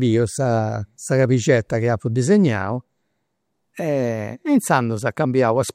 biu sa cabixetta chi apu disegnau e izandus at cambiau